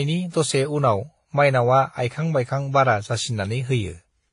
दसे उनाव माइनावआ आयखां बायखां बारा जासिनानै होयो